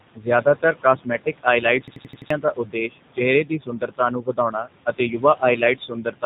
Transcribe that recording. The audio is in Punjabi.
ਜ਼ਿਆਦਾਤਰ ਕਾਸਮੈਟਿਕ ਆਈਲਾਈਡ ਦਾ ਉਦੇਸ਼ ਚਿਹਰੇ ਦੀ ਸੁੰਦਰਤਾ ਨੂੰ ਵਧਾਉਣਾ ਅਤੇ ਯੁਵਾ ਆਈਲਾਈਡ ਸੁੰਦਰਤਾ